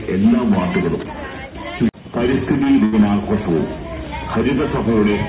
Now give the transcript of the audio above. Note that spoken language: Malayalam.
എല്ലാ വാർഡുകളും പരിസ്ഥിതി ദിനാഘോഷവും ഹരിതസഭയുടെ